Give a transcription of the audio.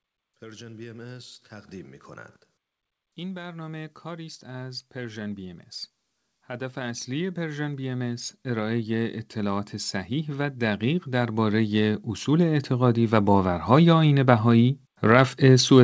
پرژن بی ام تقدیم می کند. این برنامه کاریست از پرژن بی ام هدف اصلی پرژن بی ام ارائه اطلاعات صحیح و دقیق درباره اصول اعتقادی و باورهای آین بهایی، رفع سوء